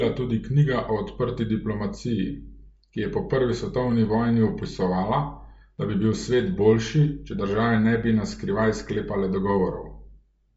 tudi knjiga o odprti diplomaciji, ki je po prvi svetovni vojni opisovala, da bi bil svet boljši, če države ne bi na skrivaj sklepale dogovorov.